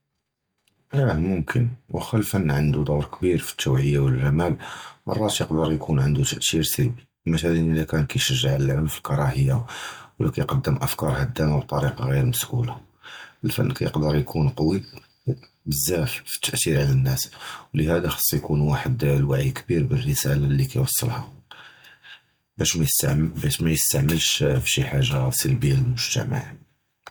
אִיָּא מֻכְנָה וְלָקִין הַפְּן עַנְדוּ דּוּר קְבִיר פִי הַתוּעִיַה וְהַגּ'מָאל, מְרַאת יְקְדַּר יְקוּן עַנְדוֹ אִתְתִ'יר סְלְבִּי, מִתְלָא אִלָּא קָאן יְשַּׁגְ'ע עַל הָעֻנְף הַקִּרַאה, וְלָא כִּיַּקְדֵּם אַפְכָּאר הֻדָּמָה בִּטְרִיקָה מֻעְרָפָה, הַפְּן כִּיַּקְדַּר יוֹקוּן קְוִיּ וּבְזַבַּא פִי הַתְּאַתִיר עַל הַנָּאס, וּלְהָדָּא חַאס יְקוּן וַחְד לְעוּי קְבִיר בְּלְרִסָאלָה לִי כִּיּוֹסַלְהָּהּ, בַּשּׁ מִיִּסְתַעְמַלְהּ בַּשּׁ מִיִּסְתַעְמַלְש פִי חַאגָּה סְלְבִּיָּה.